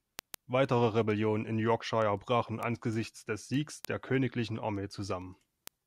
Weitere Rebellionen in Yorkshire brachen angesichts des Siegs der königlichen Armee zusammen.